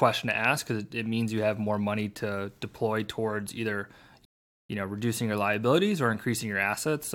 question to ask because it, it means you have more money to deploy towards either you know reducing your liabilities or increasing your assets.